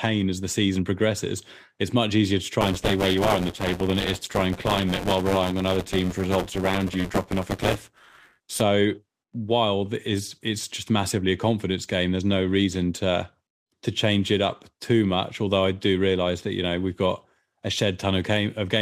as the season progresses, it's much easier to try and stay where you are in the table than it is to try and climb it while relying on other teams' results around you dropping off a cliff. So while is it's just massively a confidence game, there's no reason to to change it up too much. Although I do realise that you know we've got a shed ton of game of